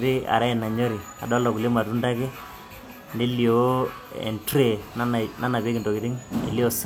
nelio sii e tray nanapieki intokitin,